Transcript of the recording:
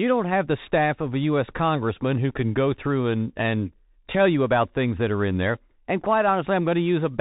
You don't have the staff of a U.S. congressman who can go through and, and tell you about things that are in there. And quite honestly, I'm going to use a